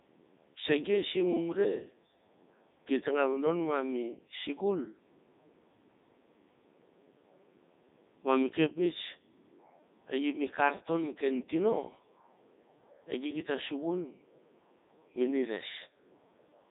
si gei sim umure git teng nga vodon va mi sikul va mi kepnets e i mi kar ton ken tino e gi gi suvon mi neres.